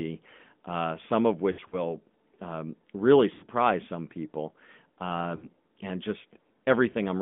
uh, some of which will um, really surprise some people um, and just everything I'm